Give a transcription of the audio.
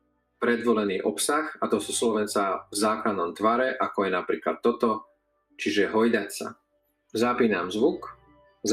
predvolený obsah, a to sú slovenca v základnom tvare, ako je napríklad toto, čiže hojdať sa. Zapínam zvuk,